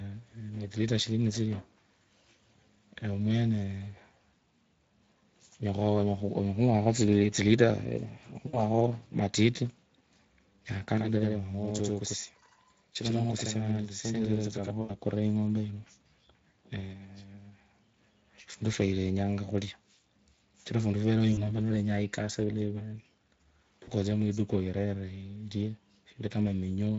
bilita shirini tsinu ewe mwene onyala khung’wakho matiti kandi otsie okusie tsisendi tsiro, nitsikalukha olakurura ing’ombe, eeeh fundu fwa ilenyanga okhulya, kachira fundu favereo, ing’ombe nolenyanga ikase vulayi vwene, mpaka otsie mwiduku, oyirerire. Ilye shindu kama eminyu,